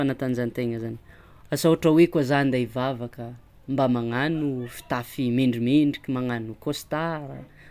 fanatanjahan-taigna zany; asa ohatra hoe koa za ndaihivavaka mba magnano fitafy mendrimendriky magnano costard a,